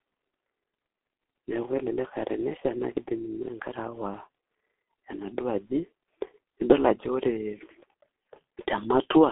oleng',neeku elelek aa tenesha niidim enkare aawa enadua aji, nidol ajo ore tematua